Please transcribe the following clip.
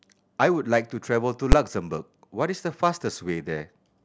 I would like to travel to Luxembourg what is the fastest way there